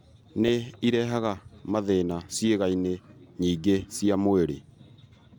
Nĩ ĩrehaga mathĩĩna ciĩga-inĩ nyingĩ cia mwĩrĩ.